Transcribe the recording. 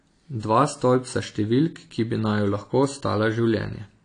Dva stolpca številk, ki bi naju lahko stala življenje.